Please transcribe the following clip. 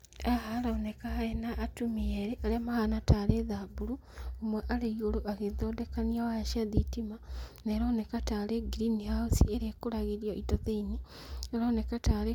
Haha haroneka hena atumia erĩ arĩa mahuana tarĩ thamburu ũmwe arĩ igũrũ agĩthondekania waya cia thitima ne ĩroneka tarĩ green house ĩrĩa ĩkũragĩrio indo thĩini, araoneka tarĩ